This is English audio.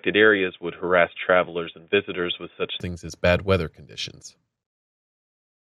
areas would harass travelers and visitors with such things as bad weather conditions.